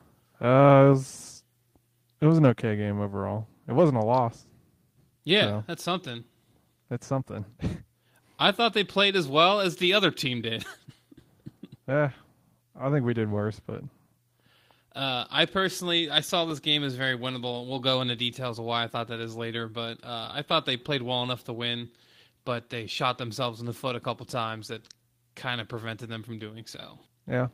Uh, it was, it was an okay game overall. It wasn't a loss. Yeah, so. that's something. That's something. I thought they played as well as the other team did. yeah, I think we did worse, but uh, I personally, I saw this game as very winnable. We'll go into details of why I thought that is later, but uh, I thought they played well enough to win, but they shot themselves in the foot a couple times that kind of prevented them from doing so. Yeah,